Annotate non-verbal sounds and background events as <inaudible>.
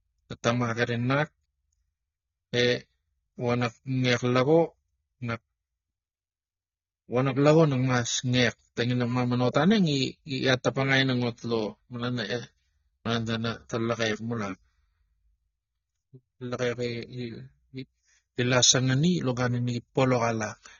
na tamak eri nak e vonak ngex lago nak vo nak lago nak mas nges ta ngina mama nat angeng gi- gi- gi taptapangai ina ot malan tana ot laxex <hesitation> mula ta laxex gi- gi- gi lasangani lo gan ini gi polox alax